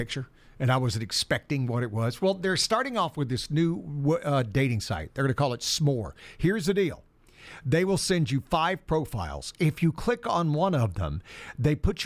picture and I wasn't expecting what it was. Well, they're starting off with this new uh, dating site. They're going to call it S'more. Here's the deal. They will send you five profiles. If you click on one of them, they put